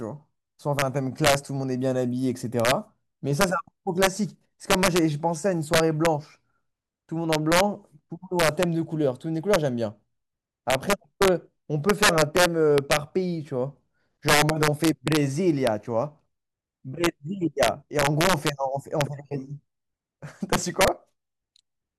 vois. Soit on fait un thème classe, tout le monde est bien habillé, etc. Mais ça, c'est un peu classique. C'est comme moi, j'ai j'ai pensé à une soirée blanche. Tout le monde en blanc, tout le monde a un thème de couleur. Toutes les couleurs, j'aime bien. Après, on peut, on peut faire un thème euh, par pays, tu vois. Genre en mode, on fait Brasilia, tu vois. Brasilia. Et en gros, on fait... On fait, on fait... T'as su quoi?